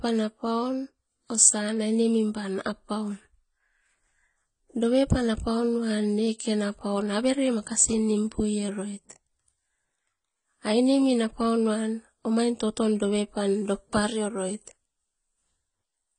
apaun osian ainemipan apaun dovepan apaunuan neken apaun avere makasi nimpuieroit ainemin apaunuam omain totom dovepan doparioroit